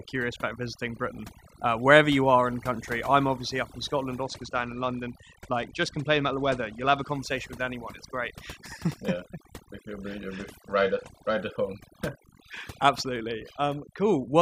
curious about visiting Britain, uh, wherever you are in the country. I'm obviously up in Scotland, Oscar's down in London. Like just complain about the weather. You'll have a conversation with anyone. It's great. yeah, you'll be, you'll be right at, right at home. Absolutely. Um, cool.